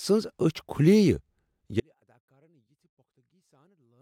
سٕنز أچھ کھلیے